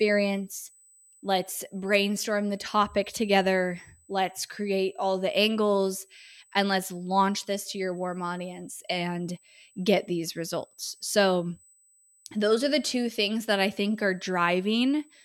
experience. Let's brainstorm the topic together. Let's create all the angles and let's launch this to your warm audience and get these results. So those are the two things that I think are driving